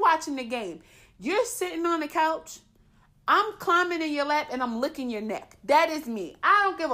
watching the game you're sitting on the couch i'm climbing in your lap and i'm licking your neck that is me i don't give